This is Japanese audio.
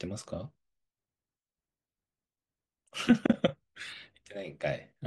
てますか行ってないんかい。